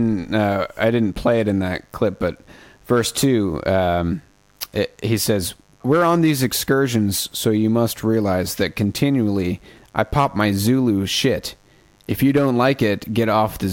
and uh, I didn't play it in that clip, but verse two, um, it, he says, "We're on these excursions, so you must realize that continually I pop my Zulu shit. If you don't like it, get off the